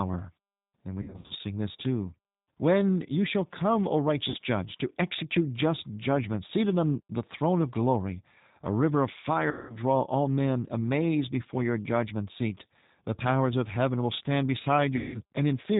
flower. Then we also sing this too. When you shall come, O righteous judge, to execute just judgment, seated on the throne of glory, a river of fire draw all men amazed before your judgment seat. The powers of heaven will stand beside and in fear